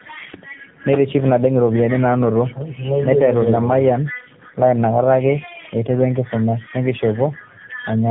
Neitiship naleng iropiyiani naanoto, neiteru Lemayian laa inakata ake eiterua enkisuma enkishopo ainyang'u